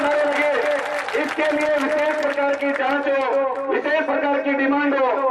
बीमारे लगे इसके लिए विशेष प्रकार की जांच हो विशेष प्रकार की डिमांड हो